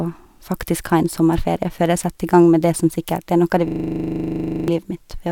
faktisk ha en sommerferie før jeg setter i gang med det som sikkert er noe av det i livet mitt ved